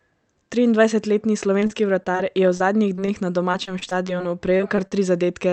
Triindvajsetletni slovenski vratar je v zadnjih dneh na domačem štadionu prejel kar tri zadetke,